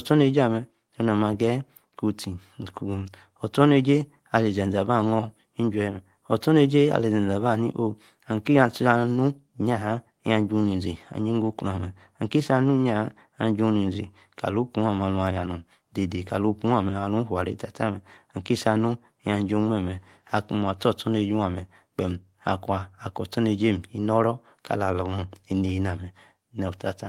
ostronejie ammee, ana-mma ageyi, kuu-utie, kuu mmee- ostronejie, ali-zezee, aba nnu ijuel mmee ostronejie, ali-zezee, aba-haa nini oh, ka nu, iya jaa-alimm aju-ni-zi, ayie-nn-soo-krow-oh ammee, nn-kisi anu-iyia-haa, ahima ju-ni-zi kalipukro-oh, aluu. ayaa, nno dede, ka-li, opuu-ah, ammeee alu, fua ray tar-tar mmee, nn-ki-sa-nu, eey-ah, aju memme, akim, attor ostronejie ameme, kpem akwaa, okor. ostronejie, innoro, kala, aloom, inne, nammee nno-utar-tar.